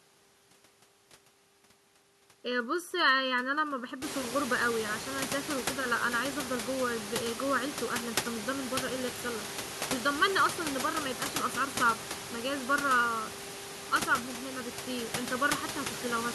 إيه بص يعني انا ما بحبش الغربه قوي عشان انا اسافر وكده لا انا عايزه افضل جوه ب- جوه عيلتي واهلي انت مش ضامن بره ايه اللي يحصل لك مش ضمني اصلا ان بره ما يبقاش الاسعار صعبه مجاز بره اصعب من هنا بكتير انت بره حتى هتت... لو